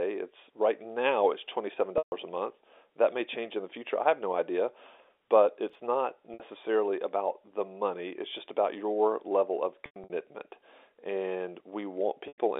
It's right now it's $27 a month. That may change in the future. I have no idea, but it's not necessarily about the money. It's just about your level of commitment. And we want people